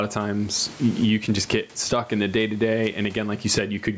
of times you can just get stuck in the day to day. And again, like you said, you could